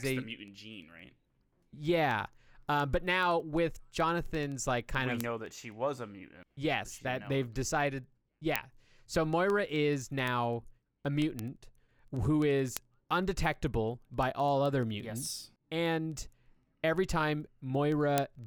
a mutant gene, right? Yeah. Uh, but now with Jonathan's like kind we of we know that she was a mutant. Yes, that they've it. decided. Yeah. So Moira is now a mutant who is undetectable by all other mutants. Yes. And every time Moira